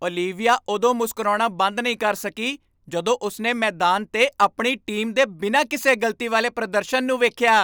Olivia ਉਦੋਂ ਮੁਸਕਰਾਉਣਾ ਬੰਦ ਨਹੀਂ ਕਰ ਸਕੀ ਜਦੋਂ ਉਸਨੇ ਮੈਦਾਨ 'ਤੇ ਆਪਣੀ ਟੀਮ ਦੇ ਬਿਨਾਂ ਕਿਸੇ ਗਲਤੀ ਵਾਲੇ ਪ੍ਰਦਰਸ਼ਨ ਨੂੰ ਵੇਖਿਆ